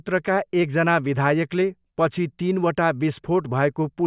क्षेत्रका एकजना विधायकले पछि तिनवटा विस्फोट भएको